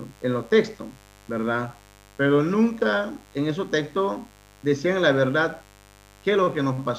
los textos, ¿verdad? Pero nunca en esos textos decían la verdad qué es lo que nos pasó